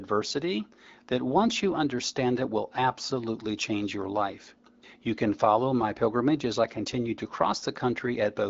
adversity that once you understand it will absolutely change your life. You can follow my pilgrimage as I continue to cross the country at both